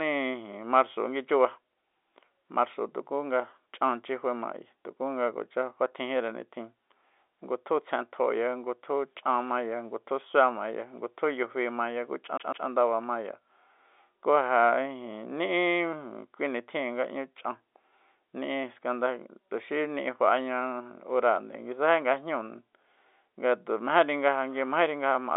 ijin marzo ngui chuba marso tuku nga ch'anchi faema ayi tuku nga kuacha fatjijinre nitjin ngutju tsjen tjóoya ngutju suéma ngutju yufimaya ku ch'andabamaya ku ja ijin ni'i kui nitjin nga 'ñu ch'an ni'i skanda kuxi ni'i fa'aña ura nguisaji nga jñúu ngatu mejéri nga ja nguimajéri nga